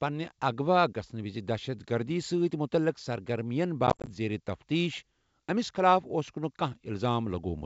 پنِنہِ اغوا گژھَنہٕ وِزِ دہشت گردی سۭتۍ مُتلِق سرگرمیَن باپتھ زیر تفتیٖش، أمِس خلاف اوسُکھ نہٕ کانٛہہ الزام لگوٚومُت۔